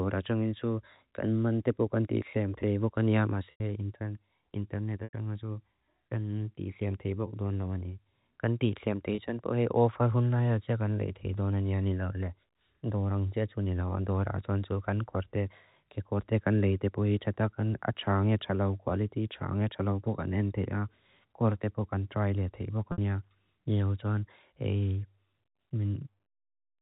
dora atoane soo kan mantepo kan tisem thei, bukaniya maase internet atoane soo kan tisem thei buk duin lawani. Kan tisem thei soan po hei ofer hona ayan ce kan lehi thei dora niya ni lawani. Dora ang cea soo ni lawani. Dora soan soo kan korte ke korte kan lehi thei po hei. Chata kan atsa angin tsa lau quality, atsa angin tsa lau bukan en thea. Korte po kan trai lehi thei bukaniya. Ni lau soan hei